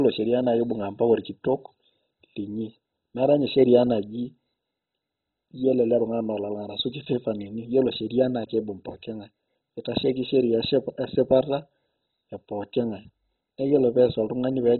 sheria naa kibung' ompaka olkitok linyi meeta ninye sheria entoki naaaji iyiolo ele tung'ani naa olalang' kibung' poking'ae ,itasheki sheria esipata epooki ng'ae iyiolo pee ees oltung'ani pee